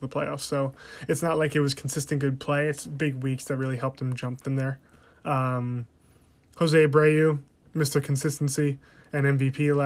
the playoffs. So it's not like it was consistent good play. It's big weeks that really helped them jump them there. Um, Jose Abreu, Mr. Consistency and MVP